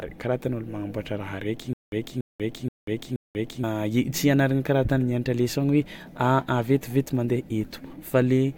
karaha ta ny ôlo magnamboàtra raha araiky hoe ie- tsy ianaragna karaha ta nianatra leçon-gny hoe a a vetivety mandeha eto fa le